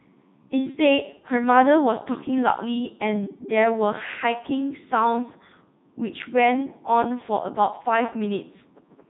instead her mother was talking loudly and there were hacking sounds which went on for about five minutes